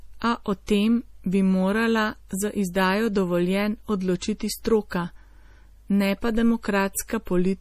A o tem bi morala z izdajo dovoljenj odločiti stroka, ne pa demokratska